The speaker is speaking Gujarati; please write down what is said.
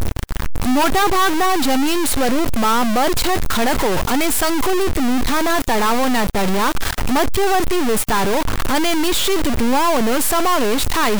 મોટાભાગના જમીનસ્વરૂપમાં બરછટ ખડકો અને સંકુલિત મીઠાના તળાવોના તળિયા, મધ્યવર્તી વિસ્તારો અને નિશ્ચિત ઢૂવાઓનો સમાવેશ થાય